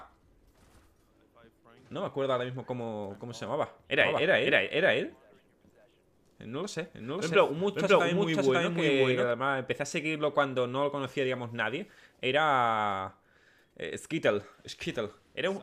No me acuerdo ahora mismo cómo, cómo se llamaba. ¿Era, ¿Era él? Eh, no lo sé. Por ejemplo, un muchacho también muy bueno que además empecé a seguirlo cuando no lo conocía, digamos, nadie. Era. Eh, Skittle. Skittle. Era un...